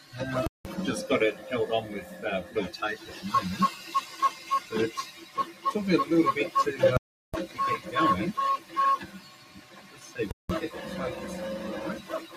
Uh, I've just got it held on with uh, blue tape at the moment. But it took a little bit to, uh, to get going. Let's see if